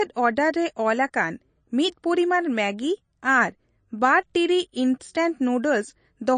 ᱚᱮᱰᱟᱨ ᱨᱮ ᱚᱞ ᱟᱠᱟᱱ ᱢᱤᱫ ᱯᱚᱨᱤᱢᱟᱱ ᱢᱮᱜᱤ ᱟᱨ ᱵᱟᱨ ᱴᱤᱲᱤᱡ ᱤᱱᱥᱴᱮᱱᱴ ᱱᱩᱰᱞᱥ